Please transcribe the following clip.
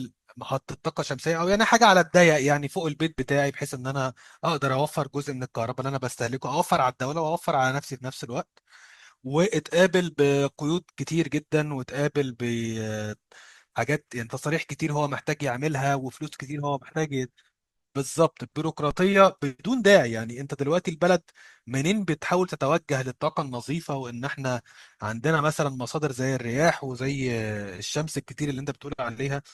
محطة طاقة شمسية أو يعني حاجة على الضيق يعني فوق البيت بتاعي بحيث إن أنا أقدر أوفر جزء من الكهرباء اللي أنا بستهلكه أوفر على الدولة وأوفر على نفسي في نفس الوقت واتقابل بقيود كتير جدا واتقابل بحاجات يعني تصاريح كتير هو محتاج يعملها وفلوس كتير هو محتاج ي- بالظبط بيروقراطية بدون داعي يعني انت دلوقتي البلد منين بتحاول تتوجه للطاقة النظيفة وان احنا عندنا مثلا مصادر زي الرياح وزي الشمس الكتير اللي انت بتقول عليها